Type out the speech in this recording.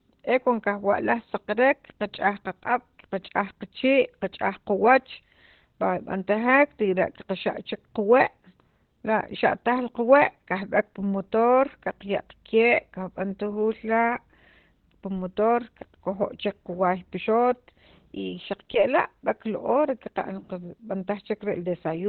e cuando kajwa'laj kisaqarek qach'aj qaqab' qach'aj qachii' qach'aj qawach va b'antajek tik'ira' qaxa' chek qawee' la' xa' taj li qawee' kajb'eek pi motor qaqya' qakee' kajb'antajuul la' pi motor qakojo chek qawaay pi xot y xaq kela' kib'ek hora b'antaj chek re' li desayuno